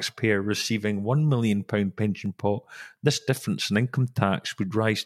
taxpayer receiving £1 million pension pot, this difference in income tax would rise